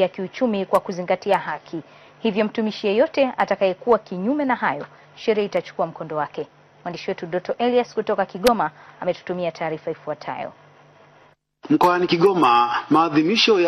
kiuchumi kwa kuzingatia haki. Hivyo mtumishi yeyote atakayekuwa kinyume na hayo, sheria itachukua mkondo wake. Mwandishi wetu Doto Elias kutoka Kigoma ametutumia taarifa ifuatayo. Mkoani Kigoma, maadhimisho ya